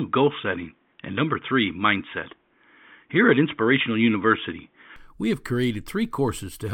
goal setting. And number three, mindset. Here at Inspirational University, we have created three courses to